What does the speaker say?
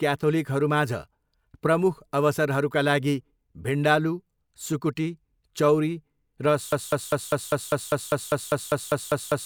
क्याथोलिकहरूमाझ प्रमुख अवसरहरूका लागि भिन्डालू, सुकुटी, चौरी र